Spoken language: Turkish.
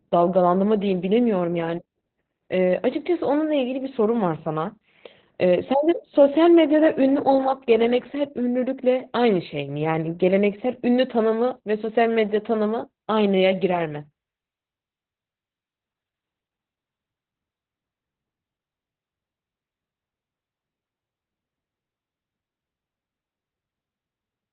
dalgalandı mı diyeyim bilemiyorum yani. E, açıkçası onunla ilgili bir sorum var sana. E, sence sosyal medyada ünlü olmak geleneksel ünlülükle aynı şey mi? Yani geleneksel ünlü tanımı ve sosyal medya tanımı aynıya girer mi?